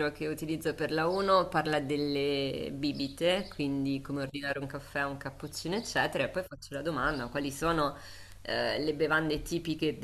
che utilizzo per la 1 parla delle bibite, quindi come ordinare un caffè, un cappuccino, eccetera, e poi faccio la domanda, quali sono eh, le bevande tipiche